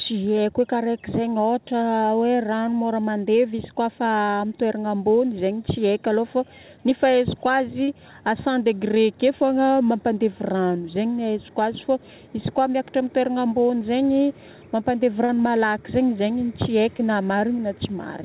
Tsy haiko cas raiky zegny ohatra hoe rano mandevy izy ka fa amin'ny toerana ambony. Zay no tsy haiko aloha fô ny fahaizako azy à cent degré akeo fogna mampandevy rano. Zegny no ahaizako azy fô izy koa miakatra amin'ny toerana ambony zegny, mampandevy rano malaky zegny tsy haiko na marina na tsy marina.